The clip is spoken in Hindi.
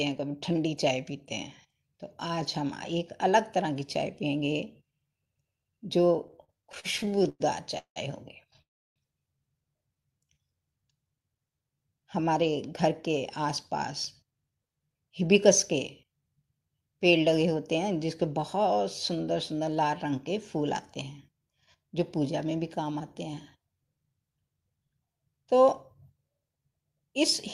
हैं कभी ठंडी चाय पीते हैं तो आज हम एक अलग तरह की चाय पियेंगे जो खुशबूदार चाय होगी हमारे घर के आसपास हिबिकस के पेड़ लगे होते हैं जिसके बहुत सुंदर सुंदर लाल रंग के फूल आते हैं जो पूजा में भी काम आते हैं तो इस